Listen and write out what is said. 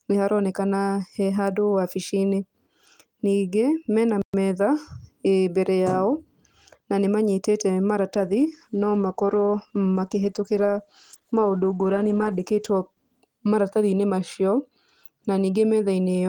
nĩharonekana he handũ wabici-inĩ . Ningĩ mena metha ĩ mbere yao na nĩmanyitĩte maratathi no makorwo makĩhetũkĩra maũndũ ngũrani mandĩkĩtwo maratathi-inĩ macio, na ningĩ metha-inĩ ĩyo